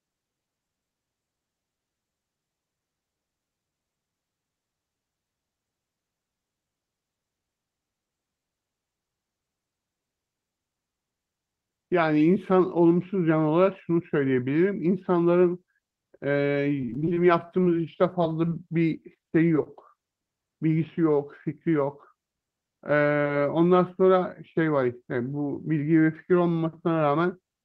Yani insan olumsuz yan olarak şunu söyleyebilirim. İnsanların e, bizim yaptığımız işte fazla bir şey yok. Bilgisi yok, fikri yok. E, ondan sonra şey var işte bu bilgi ve fikir olmasına rağmen